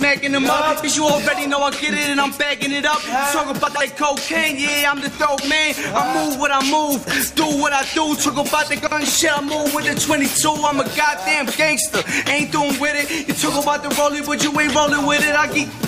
smacking them up. Cause you already know I get it and I'm backing it up. Talk about that cocaine, yeah, I'm the throat man. I move what I move, do what I do. Talk about the gun shit, I move with the 22. I'm a goddamn gangster, ain't doing with it. You talk about the rolling, but you ain't rolling with it. I get.